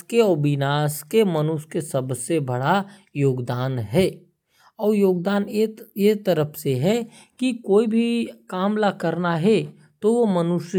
हो और विकास के कार्य में अहम भूमिका